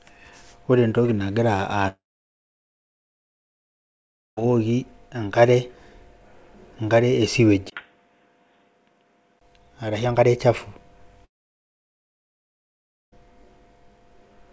Ore entoki nagira aasa otubukokoki enkare e sewage arashu enkare chafu.